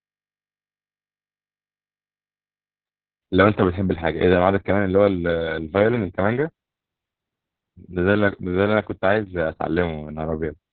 لو انت بتحب الحاجة ايه ده ما عندك كمان اللي هو ال- الفيولين الكمانجا ده ده اللي ده اللي انا كنت عايز اتعلمه يا نهار ابيض